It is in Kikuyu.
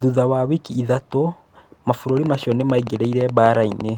Thutha wa wiki ithatũ, mabũrũri macio nĩmaingĩrĩre mbarainĩ.